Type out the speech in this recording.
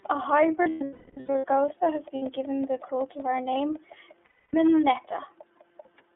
A hybrid with "Rosa rugosa" has been given the cultivar name 'Carmenetta'.